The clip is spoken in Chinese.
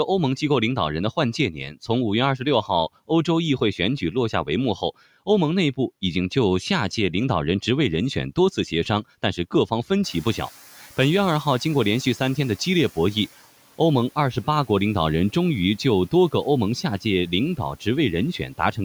欧盟机构领导人的换届年。从五月二十六号欧洲议会选举落下帷幕后，欧盟内部已经就下届领导人职位人选多次协商，但是各方分歧不小。本月二号，经过连续三天的激烈博弈，欧盟二十八国领导人终于就多个欧盟下届领导职位人选达成